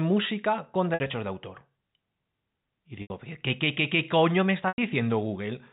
música con derechos de autor. Y digo, ¿qué, qué coño me estás diciendo Google?